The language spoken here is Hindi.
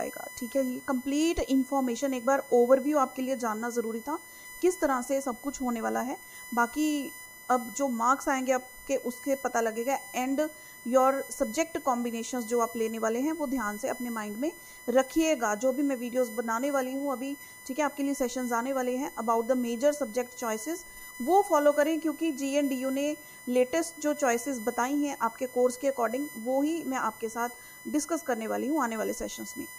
जाएगा ठीक है ये कंप्लीट इन्फॉर्मेशन एक बार ओवरव्यू आपके लिए जानना ज़रूरी था किस तरह से सब कुछ होने वाला है बाकी अब जो मार्क्स आएंगे आपके उसके पता लगेगा एंड योर सब्जेक्ट कॉम्बिनेशंस जो आप लेने वाले हैं वो ध्यान से अपने माइंड में रखिएगा जो भी मैं वीडियोस बनाने वाली हूँ अभी ठीक है आपके लिए सेशंस आने वाले हैं about the major subject choices वो फॉलो करें क्योंकि जी एन डी यू ने लेटेस्ट जो चॉइसेस बताई हैं आपके कोर्स के अकॉर्डिंग वो ही मैं आपके साथ डिस्कस करने वाली हूँ आने वाले सेशंस में